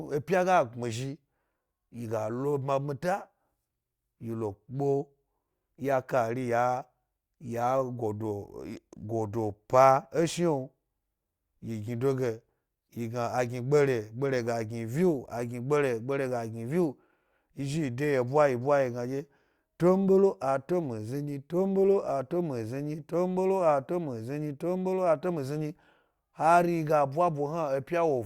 epya ga gbmi zhi, yi ga lo mapmi ta yi lo pko-ya kari ya good pa e shni’o yi gni do ge yi gna, a gni gbere, gbere za gni viwu. a gni gbere gbere ga gni viwu. yi zhi yi de yi ebwayi yi ɓwa yi gna ɗye tonɓelo a to misni nyi tonɓelo a to misni nyi, tonɓelo a to misni nyi, tonbelo a to misni nyi hari yi ga bwabo hna epya wo